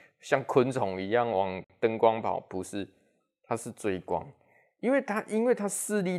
像昆虫一样往灯光跑，不是，它是追光，因为它因为它视力